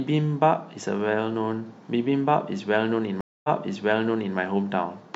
Bibimbap is a well known Bibimbap is well known in my hometown